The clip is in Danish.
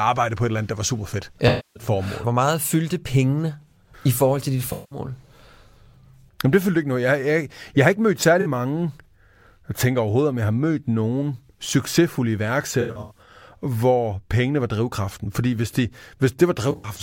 arbejde på et eller andet, der var super fedt, ja. formål. Hvor meget fyldte pengene i forhold til dit formål? Jamen, det fyldte ikke noget. Jeg, jeg, jeg har ikke mødt særlig mange, jeg tænker overhovedet, om jeg har mødt nogen succesfulde iværksættere, hvor pengene var drivkraften. Fordi hvis, de, hvis det var drivkraften,